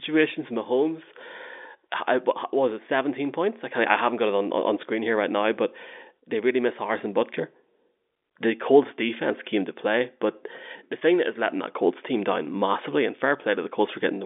situations. Mahomes, I, was it seventeen points? I can I haven't got it on, on screen here right now, but they really miss Harrison Butker. The Colts defense came to play, but the thing that is letting that Colts team down massively, and fair play to the Colts for getting the